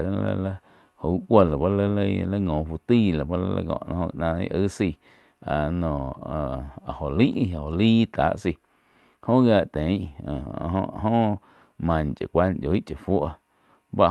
jaug cuo láh li ngo fu tái la báh jó-jó náh ih aig zái áh no áh go laig. Joh laig tá zaí joh giá tein joh oh main chá cuá yoih chá fuó báh